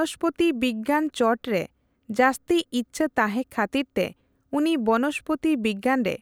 ᱵᱚᱱᱚᱥᱯᱚᱛᱤ ᱣᱤᱜᱭᱟᱱ ᱪᱚᱴ ᱨᱮ ᱡᱟ.ᱥᱛᱤ ᱤᱪᱷᱟᱹ ᱛᱟᱦᱮᱸ ᱠᱷᱟᱹᱛᱤᱨ ᱛᱮ ᱩᱱᱤ ᱵᱚᱱᱚᱥᱯᱚᱛᱤ ᱣᱤᱜᱭᱟᱱ ᱨᱮ